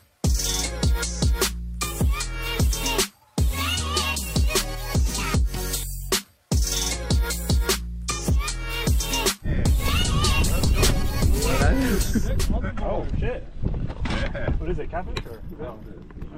oh shit! Yeah. What is it, catfish or? No.